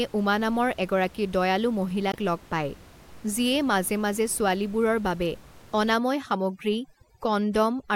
উমা নামৰ এগৰাকী দয়ালু মহিলাক লগ পায়, যিয়ে মাজে মাজে ছোৱালীবোৰৰ বাবে অনাময় সামগ্ৰী, কনড'ম